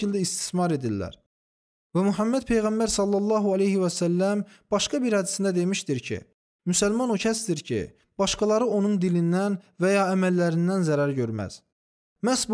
şəkildə istismar edirlər. Və Muhammed peyğəmbər sallallahu alayhi və səlləm başqa bir hədisində demişdir ki: Müsəlman o kəsdir ki, başqaları onun dilindən və ya əməllərindən zərər görməz. Məs